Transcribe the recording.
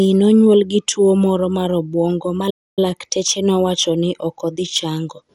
ni e oniyuol gi tuwo moro mar obwonigo ma lakteche nowacho nii ni e ok dhi chanigo.